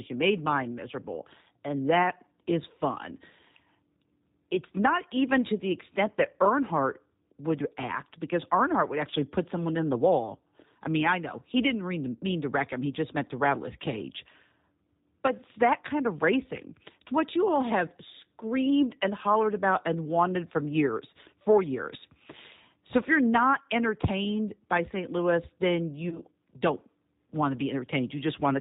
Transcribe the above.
you made mine miserable. And that is fun. It's not even to the extent that Earnhardt would act because Earnhardt would actually put someone in the wall. I mean, I know he didn't mean to wreck him. He just meant to rattle his cage. But it's that kind of racing. It's what you all have screamed and hollered about and wanted from years, for years. So if you're not entertained by St. Louis, then you don't want to be entertained. You just want to